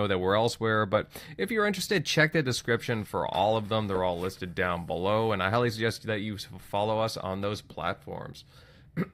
that we're elsewhere, but if you're interested, check the description for all of them. They're all listed down below, and I highly suggest that you follow us on those platforms.